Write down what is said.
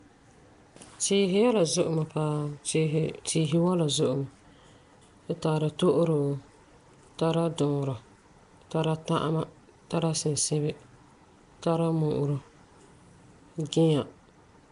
Tiisi yɛla zo'e mɛ paa. Tiisi wɔla zo'e mɛ. Tu tari to'oro, tara duurɔ, tara ta'ama, tara sinsibi, tara mu'uro. Gĩa,